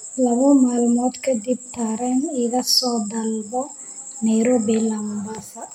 laba maalmood ka dib tareen iga soo dalbo nairobi ilaa mombasa